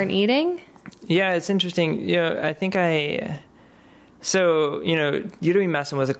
eating? Yeah, it's interesting. You know, I think I so you know uw Madison was a